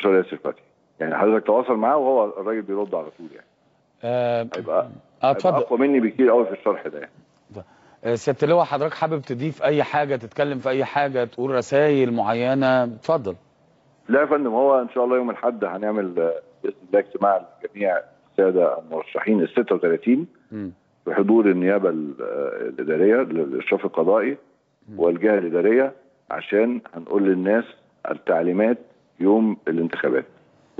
ياسر فتحي يعني حضرتك تواصل معاه وهو الراجل بيرد على طول يعني أه هيبقى آه، اتفضل اقوى مني بكتير قوي في الشرح ده يعني. آه، سياده اللواء حضرتك حابب تضيف اي حاجه تتكلم في اي حاجه تقول رسائل معينه اتفضل لا يا فندم هو ان شاء الله يوم الاحد هنعمل آه، باذن الله اجتماع لجميع الساده المرشحين ال 36 بحضور النيابه الاداريه للاشراف القضائي والجهه الاداريه عشان هنقول للناس التعليمات يوم الانتخابات